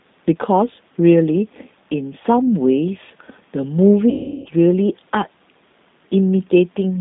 because really in some ways the movie really art imitating